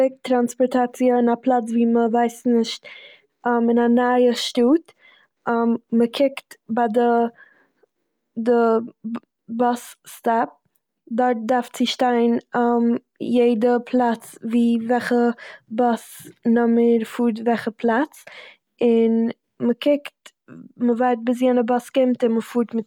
טראנסערטאציע אין א פלאץ וואו מ'ווייסט נישט- אין א נייע שטאט. מ'קוקט ביי די ב- באס סטאפ, דארט דארף צו שטיין יעדע פלאץ וואו וועלכע באס נומער פארט וועלכע פלאץ, און מ'קוקט- מ'ווארט ביז יענע באס קומט, און מ'פארט מיט